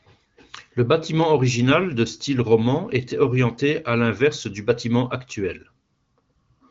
Le bâtiment original, de style roman, était orienté à l'inverse du bâtiment actuel.